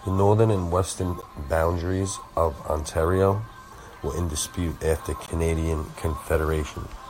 The northern and western boundaries of Ontario were in dispute after Canadian Confederation.